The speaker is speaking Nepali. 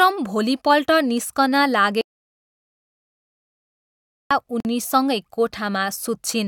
भोलिपल्ट निस्कन लागेको उनीसँगै कोठामा सुत्छिन्।